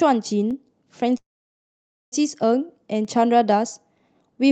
Chuan Jin Francis Ng and Chandra Das we